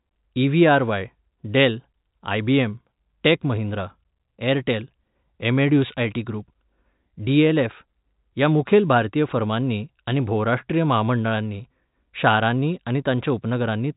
EVRY., Dell, IBM., Tech Mahindra, Airtel, Amadeus IT. Group, DLF. ह्या मुखेल भारतीय फर्मांनी आनी भोवराष्ट्रीय म्हामंडळांनी शारांनी आनी तांच्या उपनगरांनी